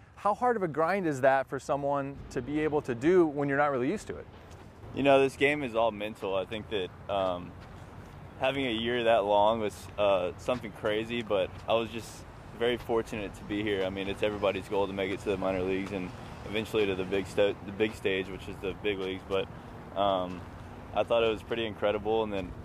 How hard of a grind is that for someone to be able to do when you're not really used to it? You know, this game is all mental. I think that um, having a year that long was uh, something crazy, but I was just very fortunate to be here. I mean, it's everybody's goal to make it to the minor leagues and eventually to the big st- the big stage, which is the big leagues. But um, I thought it was pretty incredible, and then